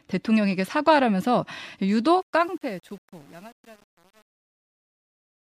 대통령에게 사과하라면서 유독 깡패, 조폭, 양아치라는 단어와 친숙하게 어울리던 분이